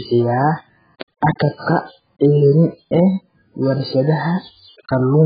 bixiyaa agabka ceeriin ee warshadaha kalluunka.